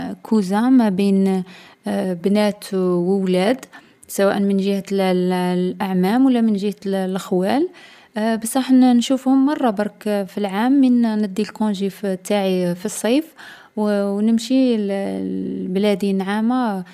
كوزان ما بين بنات و أولاد، سواء من جهة الـ الأعمام و لا من جهة لخوال. بصح نـ نشوفهم مرة برك في العام من ندي الكونجي نتاعي في الصيف و نمشي لبلادي